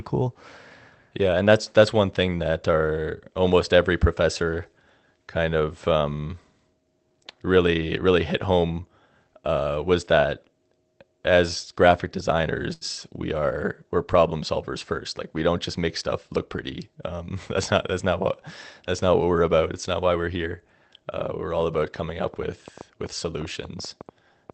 cool. Yeah, and that's that's one thing that our almost every professor kind of um, really really hit home uh, was that as graphic designers, we are we're problem solvers first. Like we don't just make stuff look pretty. Um, that's not that's not what that's not what we're about. It's not why we're here. Uh, we're all about coming up with with solutions. So